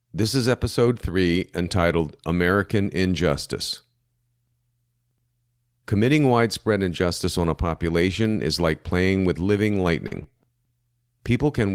This is episode 3, entitled American Injustice. Committing widespread injustice on a population is like playing with living lightning. People can